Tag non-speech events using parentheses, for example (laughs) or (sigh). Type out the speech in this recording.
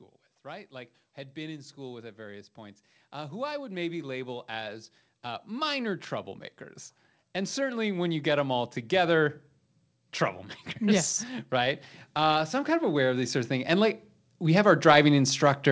school with, right? Like, had been in school with at various points, uh, who I would maybe label as uh, minor troublemakers. And certainly when you get them all together, troublemakers, yes. (laughs) right? Uh, so I'm kind of aware of these sort of things. And like, we have our driving instructor.